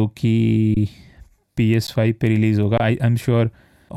कि P S five पर release होगा आई एम श्योर